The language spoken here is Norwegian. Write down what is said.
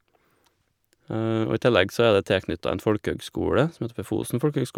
Og i tillegg så er det tilknyttet en folkehøgskole, som heter for Fosen folkehøgskole.